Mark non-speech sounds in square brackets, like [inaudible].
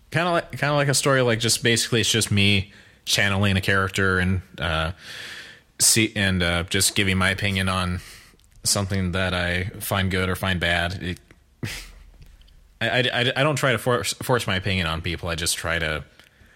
kind of like kind of like a story. Like just basically, it's just me channeling a character and uh, see and uh, just giving my opinion on something that I find good or find bad. It, [laughs] I, I, I, don't try to force force my opinion on people. I just try to,